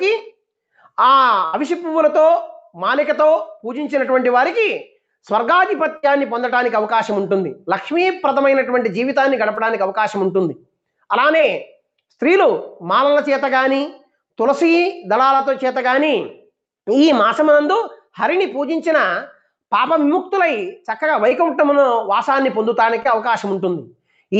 ఆ అవిషి పువ్వులతో మాలికతో పూజించినటువంటి వారికి స్వర్గాధిపత్యాన్ని పొందడానికి అవకాశం ఉంటుంది లక్ష్మీప్రదమైనటువంటి జీవితాన్ని గడపడానికి అవకాశం ఉంటుంది అలానే స్త్రీలు మాలల చేత కానీ తులసి దళాలతో చేత కానీ ఈ మాసమునందు హరిని పూజించిన పాప విముక్తులై చక్కగా వైకుంఠమును వాసాన్ని పొందుటానికి అవకాశం ఉంటుంది